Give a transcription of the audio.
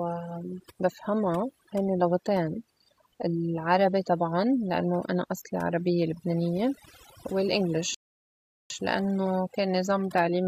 وبفهما هنّي لُغتين: العربي طبعاً لإنّو أنا أصلي عربيّة لبنانيّة، وال English لإنّو كان النّظام التّعليمي